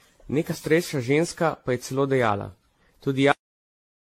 Neka starejša ženska pa je celo dejala: "Tudi